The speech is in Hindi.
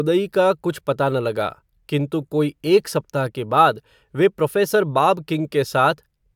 कोदई का कुछ पता न लगा, किन्तु कोई एक सप्ताह के बाद, वे प्रोफ़ेसर बाब किंग के साथ,